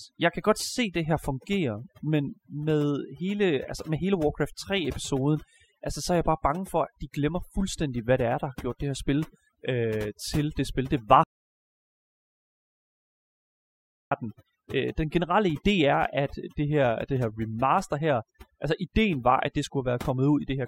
Jeg kan godt se det her fungere, men med hele, altså med hele Warcraft 3-episoden, altså så er jeg bare bange for, at de glemmer fuldstændig, hvad det er, der har gjort det her spil øh, til det spil, det var. verden. Øh, den generelle idé er, at det her, det her remaster her, Altså ideen var, at det skulle være kommet ud i det her